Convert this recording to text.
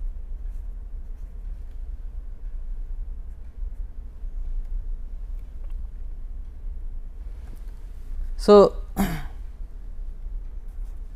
So,